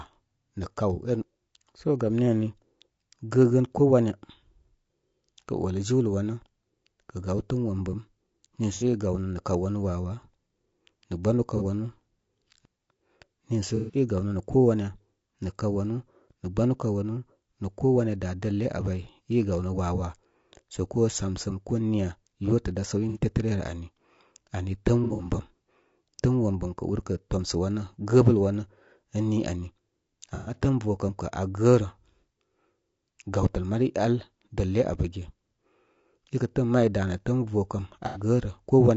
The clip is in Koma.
nə kaw énu. So gam ni am gəgən ko waya, kə olə jiwlə wanə kə gaw təəm wombəm niisə i gaw nə nə kaw wanu wawa nə gbanu kaw wanu, niisə i gaw nə nə ko wanyai nə kaw wamu nə gbanu kaw wanu nə ko wanya dá dəle abə áy, i gawi gaw nə wawa sə ko samsəm, ko niya, yotə dá səw in tetə ryə rə ari. Ani təəm wom bəm, təəm wombəm kə úr kə kə tomsə wanə, gəbəl wanə ən ni ani. təəm vokəm kə, aa gə rə. Gawtəl mari ál dəle abə ge. Ikə təə ən may dá nə təəm vokəm aa gərə ko wanya